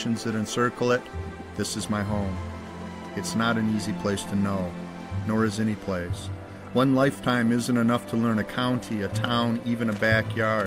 that encircle it, this is my home. It's not an easy place to know, nor is any place. One lifetime isn't enough to learn a county, a town, even a backyard.